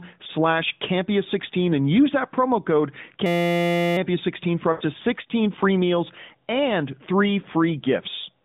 slash Campea16 and use that promo code Campea16 for up to 16 free meals and three free gifts.